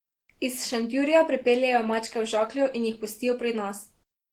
Iz Šentjurja pripeljejo mačke v žaklju in jih pustijo pri nas.